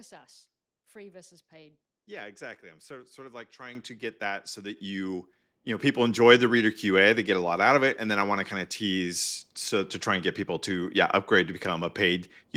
assess free versus paid yeah, exactly. I'm sort of, sort of like trying to get that so that you, you know, people enjoy the reader QA, they get a lot out of it, and then I want to kind of tease so to try and get people to yeah upgrade to become a paid